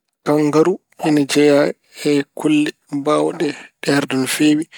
Kanngaru ina jeyaa e kulle mbaawɗe ɗeerde no feewi.